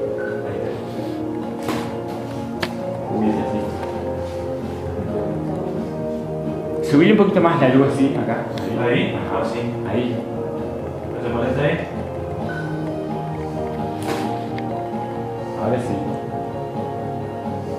Ahí está. así. Subir un poquito más la luz así, acá. Ahí, ahí, Ajá, sí. ahí. ver si...